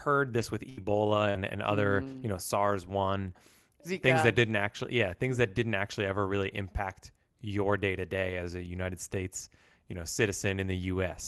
heard this with Ebola and and other mm. you know SARS one things that didn't actually yeah things that didn't actually ever really impact your day to day as a United States you know citizen in the U.S.